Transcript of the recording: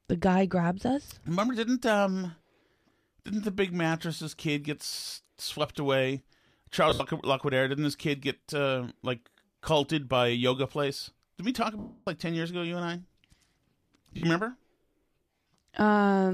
The guy grabs us. Remember, didn't um, didn't the big mattresses kid get s- swept away? Charles Lock- Lockwood Air didn't this kid get uh, like culted by a yoga place? Did we talk about like ten years ago? You and I. Do remember? Um,